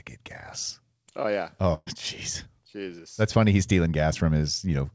get gas. Oh yeah. Oh jeez. Jesus. That's funny. He's stealing gas from his you know